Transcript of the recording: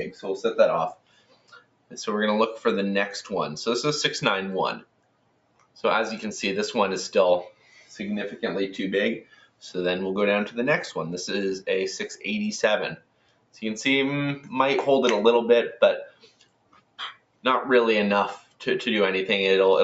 so we'll set that off. And so we're going to look for the next one. So this is 691. So as you can see, this one is still significantly too big. So then we'll go down to the next one. This is a 687. So you can see, mm, might hold it a little bit, but not really enough to, to do anything. It'll,